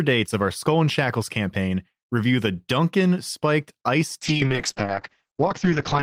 dates of our Skull and Shackles campaign, review the Dunkin' Spiked Iced Tea Mix Pack, walk through the